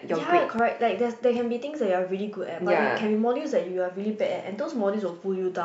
ya correct like there there can be things like you are really good at but there can be modules you are really bad at and those modules will pull you down